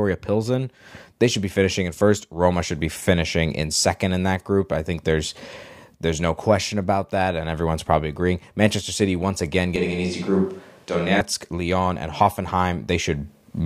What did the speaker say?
Pilsen, they should be finishing in first. Roma should be finishing in second in that group. I think there's. There's no question about that, and everyone's probably agreeing. Manchester City, once again, getting an easy group. Donetsk, Lyon, and Hoffenheim, they should